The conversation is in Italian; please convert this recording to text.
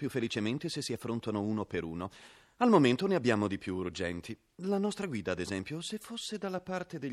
più felicemente se si affrontano uno per uno. Al momento ne abbiamo di più urgenti. La nostra guida, ad esempio, se fosse dalla parte degli